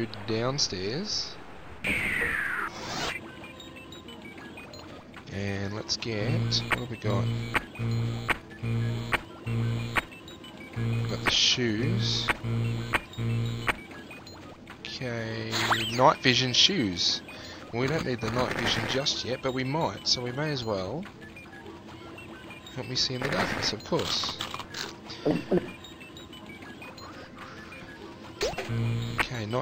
downstairs. And let's get... What have we got? We've got the shoes. Okay, night vision shoes. we don't need the night vision just yet, but we might, so we may as well help me see in the darkness, of course. Okay, night